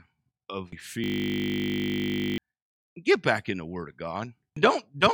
of fear, And get back in the Word of God. And don't don't